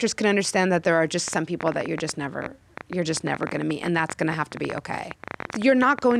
could understand that there are just some people that you're just never you're just never going to meet and that's going to have to be okay. You're not going